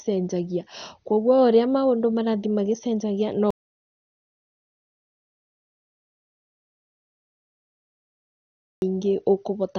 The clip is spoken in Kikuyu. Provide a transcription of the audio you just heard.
magĩcenjagia. Kũguo ũrĩa maũndũ marathi magĩcenjagia noguo maingĩ ũkũbota